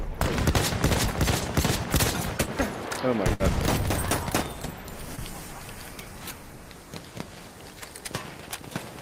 Oh my god.